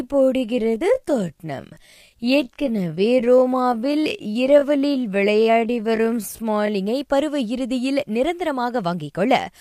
போடுகிறது தோட்னம் ஏற்கனவே ரோமாவில் இரவலில் விளையாடி வரும் ஸ்மாலிங்கை பருவ இறுதியில் நிரந்தரமாக வாங்கிக் கொள்ள